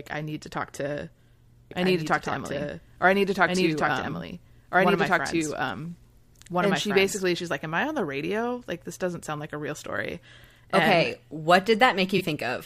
I need to talk to, I need to talk to Emily, or I need to talk to um, one of my friends. And she basically she's like, "Am I on the radio? Like this doesn't sound like a real story." And okay, what did that make you think of?